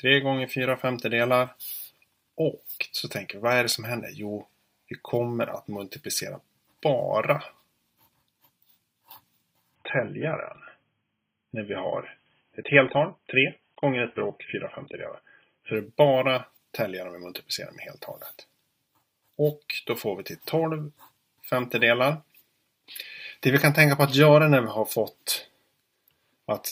3 gånger 4 femtedelar. Och så tänker vi, vad är det som händer? Jo, vi kommer att multiplicera bara täljaren. När vi har ett heltal, 3 gånger ett bråk, 4 femtedelar. Så det är bara täljaren vi multiplicerar med heltalet. Och då får vi till 12 femtedelar. Det vi kan tänka på att göra när vi har fått att